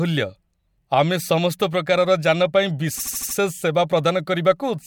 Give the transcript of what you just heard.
ବାହୁଲ୍ୟ, ଆମେ ସମସ୍ତ ପ୍ରକାରର ଯାନ ପାଇଁ ବିଶେଷ ସେବା ପ୍ରଦାନ କରିବାକୁ